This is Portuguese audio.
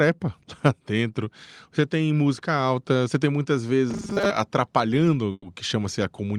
trepa lá dentro. Você tem música alta, você tem muitas vezes é, atrapalhando o que chama-se a